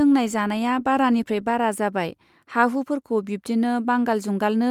लोंनाय जानाया बारानिफ्राय बारा जाबाय हा हु फोरखौ बिब्दिनो बांगाल जुंगालनो